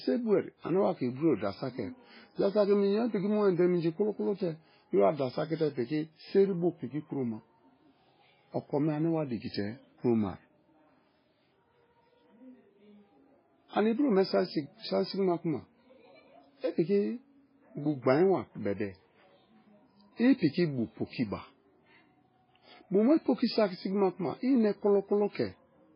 boe ane wa ke ibro da sakie, ja sakị minji me piki mu wenii minji kulu-kulu te̱ ye̱ wa dasaki te̱ piki seri bo̱ piki kroma okome me ane wa diki te kromai. ani ibro me saki sigi ma kuma i piki bu gbain bari bebe-e i piki bu pokiba, bu̱ me poki̱ saki̱ sigi ma kuma i̱ ine kulu-kulu ke̱